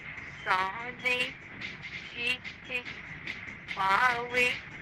sorry, cheating, while we